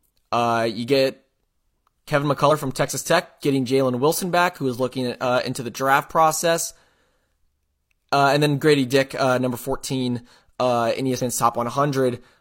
Uh, you get Kevin McCullar from Texas Tech getting Jalen Wilson back, who is looking at, uh, into the draft process. Uh, and then Grady Dick, uh, number 14 uh, in ESPN's top 100.